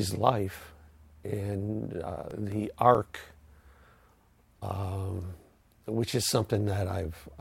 life and uh, the arc, um, which is something that I've